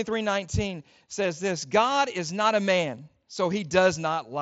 23 19 says this God is not a man, so he does not